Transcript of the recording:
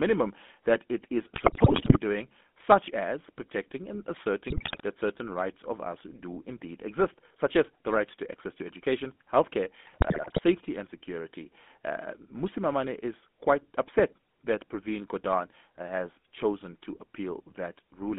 minimum that it is supposed to be doing, such as protecting and asserting that certain rights of us do indeed exist, such as the right to access to education, healthcare, uh, safety, and security. Uh, Mmusi Maimane is quite upset that Pravin Gordhan uh, has chosen to appeal that ruling.